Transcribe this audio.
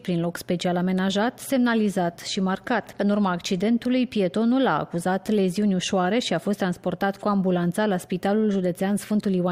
prin loc special amenajat, semnalizat și marcat. În urma accidentului, accidentului, pietonul a acuzat leziuni ușoare și a fost transportat cu ambulanța la Spitalul Județean Sfântul Ioan